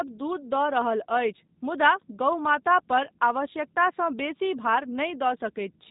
दूध दऽ रहल अछि मुदा गउ माता पर आवश्यकतासँ बेसी भार नहि दऽ सकैत